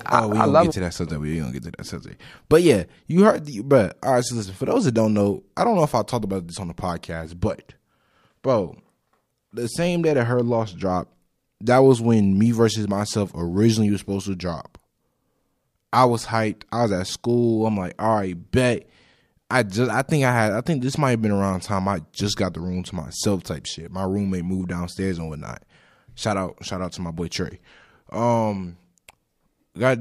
Oh, we I, I love get to that subject. we going to get to that subject. But yeah, you heard, the, but All right, so listen, for those that don't know, I don't know if I talked about this on the podcast, but, bro, the same day that Her Loss dropped, that was when me versus myself originally was supposed to drop. I was hyped. I was at school. I'm like, all right, bet. I just I think I had I think this might have been around time I just got the room to myself type shit. My roommate moved downstairs and whatnot. Shout out, shout out to my boy Trey. Um,